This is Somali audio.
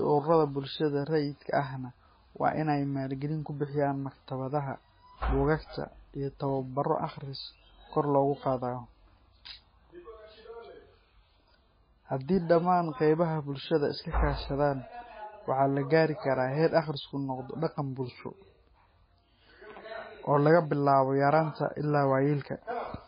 ururrada bulshada rayidka ahna waa inay maalgelin ku bixiyaan maktabadaha, buugaagta, iyo tababarro akhris kor loogu qaadayo. Haddii dhammaan qaybaha bulshada iska kaashadaan, waxaa la gaari karaa heer akhrisku noqdo dhaqan bulsho oo laga bilaabo yaraanta ilaa waayeelka.